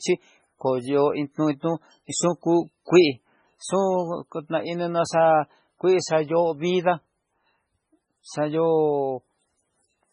ichi koyo iin ñunu yukú kuí xu kuta ininá xa'á kuixa yo'ó vida xayo'ó